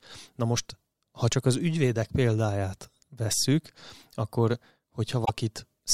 Na most, ha csak az ügyvédek példáját vesszük, akkor hogyha valakit